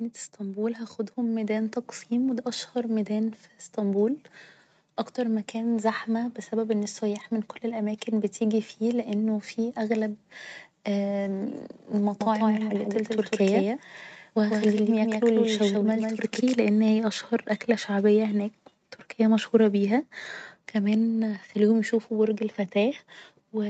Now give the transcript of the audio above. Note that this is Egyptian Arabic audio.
إسطنبول هاخدهم ميدان تقسيم و ده اشهر ميدان في إسطنبول اكتر مكان زحمة بسبب ان السياح من كل الأماكن بتيجي فيه لأنه فيه اغلب ممم المطاعم و الحاجات التركية و هخليهم يأكلوا الشاورما التركي لان هي اشهر أكلة شعبية هناك تركيا مشهورة بيها كمان هخليهم يشوفوا برج الفتاة و